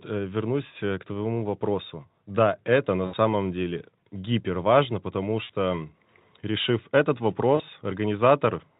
э, вернусь э, к твоему вопросу. Да, это на самом деле гиперважно, потому что решив этот вопрос, организатор